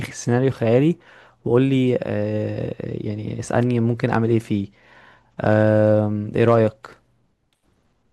سيناريو خيالي وقول لي آه، يعني اسألني ممكن اعمل ايه فيه آم، ايه رأيك